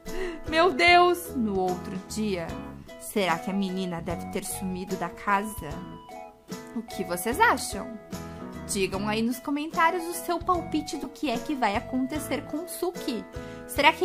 Meu Deus! No outro dia, será que a menina deve ter sumido da casa? O que vocês acham? Digam aí nos comentários o seu palpite do que é que vai acontecer com Suki. Será que